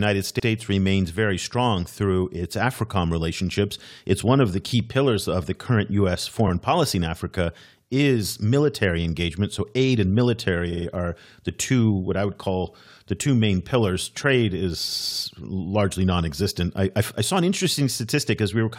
United States remains very strong through its AFRICOM relationships. It's one of the key pillars of the current U.S. foreign policy in Africa is military engagement. So aid and military are the two, what I would call the two main pillars. Trade is largely non-existent. I, I, I saw an interesting statistic as we were